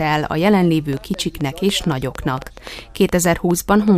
el a jelenlévő kicsiknek és nagyoknak. 2020-ban